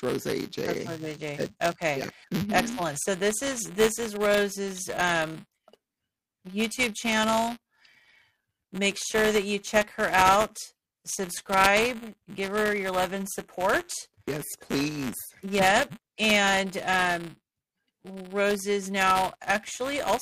Rose AJ. Coach Rose AJ. Okay, yeah. mm-hmm. excellent. So this is this is Rose's um, YouTube channel Make sure that you check her out, subscribe, give her your love and support. Yes, please. Yep. And um, Rose is now actually